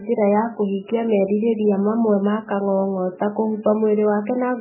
njĩra ya kũhingia merirĩria amwe ma Kangogo ta kũhumba mwĩrĩ wake na